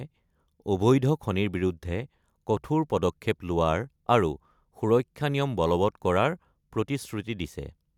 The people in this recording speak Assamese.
অবৈধ খনিৰ বিৰুদ্ধে কঠোৰ পদক্ষেপ লোৱাৰ আৰু সুৰক্ষা নিয়ম বলৱৎ কৰাৰ প্ৰতিশ্ৰুতি দিছে।